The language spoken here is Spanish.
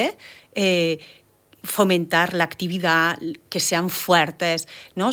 eh, fomentar la actividad, que sean fuertes, ¿no?